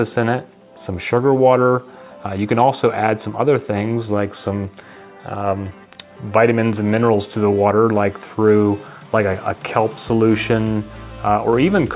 in it, some sugar water. Uh, you can also add some other things like some um, vitamins and minerals to the water, like through like a, a kelp solution, uh, or even